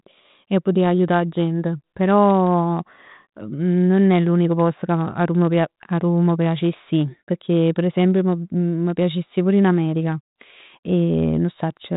'e putè aiutà 'a gent. Però non è l'unico post arò m' piacess 'e ji. Pecchè per esempio m' piacess 'e ji pur in America e nun 'o sacc,